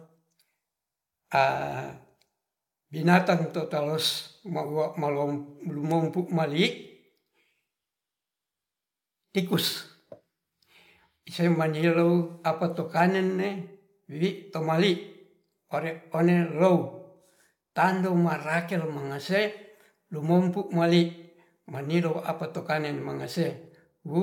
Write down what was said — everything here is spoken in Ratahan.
binatang tu'tolus mohuo molou rumompu mali tikus semanilow apato kanen nee wii towali ore onerou tande marakel mengese rumompu mali manilo apato kanen mangese